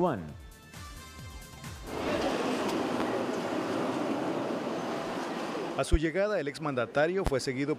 A su llegada, el exmandatario fue seguido